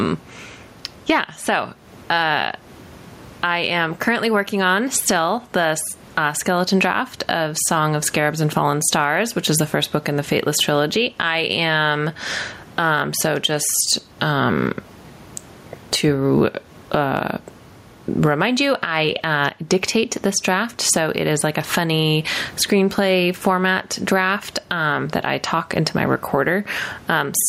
yeah, so uh, I am currently working on still the uh, skeleton draft of Song of Scarabs and Fallen Stars, which is the first book in the Fateless trilogy. I am, um, so just um, to uh, remind you, I uh, dictate this draft. So it is like a funny screenplay format draft um, that I talk into my recorder. Um,